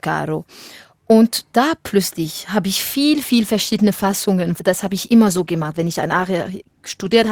caro. Und da plötzlich habe ich viel, viel verschiedene Fassungen. Das habe ich immer so gemacht. Wenn ich ein Arie studiert